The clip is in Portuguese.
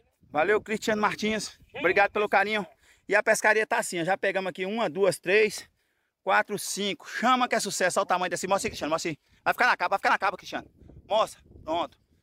Valeu, Cristiano Martins. Obrigado pelo carinho. E a pescaria tá assim. Já pegamos aqui uma, duas, três, quatro, cinco. Chama que é sucesso. Olha o tamanho desse. Mostra aí, Cristiano. Mostra aí. Vai ficar na capa, vai ficar na capa, Cristiano. Mostra. Pronto.